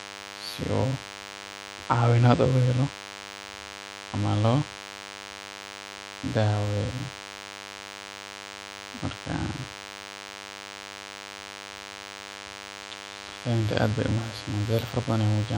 si uu caawinaad uhelo ama loo daaweyo.